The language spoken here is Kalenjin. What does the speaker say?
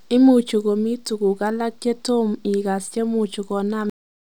Imuchi komi tuguk alak che tom igas chemuchi Konaam mnyonwogi